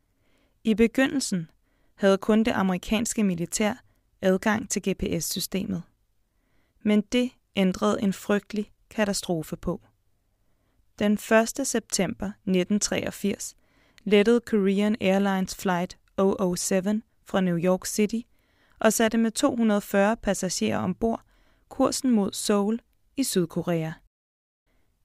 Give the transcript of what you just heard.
I begyndelsen havde kun det amerikanske militær adgang til GPS-systemet. Men det ændrede en frygtelig katastrofe på. Den 1. september 1983 lettede Korean Airlines Flight 007 fra New York City og satte med 240 passagerer ombord kursen mod Seoul i Sydkorea.